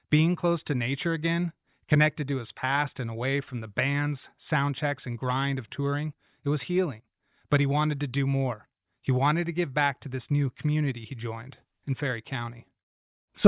Being close to nature again, connected to his past and away from the bands, sound checks, and grind of touring, it was healing. But he wanted to do more. He wanted to give back to this new community he joined in Ferry County so